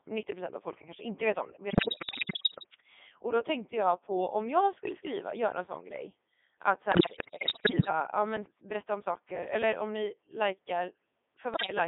90 av folken kanske inte vet om det. Vet om det. Mm. Och då tänkte jag på om jag skulle skriva, göra en sån grej, att så här, eh, skriva, ja men berätta om saker, eller om ni likar, för varje like